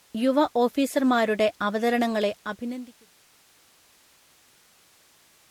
യുവഓഫീസർമാരുടെ അവതരണങ്ങളെ അഭിനന്ദിക്കുകയും, മുന്നോട്ടുള്ള അവരുടെ പ്രവർത്തനങ്ങള്‍ക്ക്